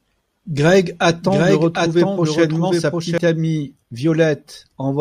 Greg attend de retrouver prochainement sa petite amie Violette, en